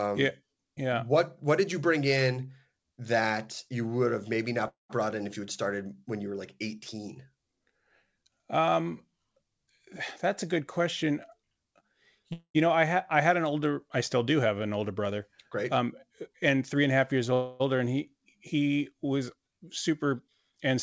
Um, yeah. Yeah. What, what did you bring in that you would have maybe not brought in if you had started when you were like 18? Um, that's a good question. You know, I had I had an older, I still do have an older brother. Great. Um, and three and a half years older, and he he was super, and